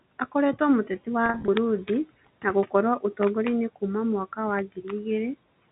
akoretwo muteti wa Burundi na gũkorwo utongoriaini kuuma mwaka wa